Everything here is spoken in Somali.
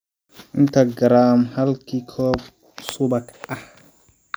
inta garaam halkii koob subag ah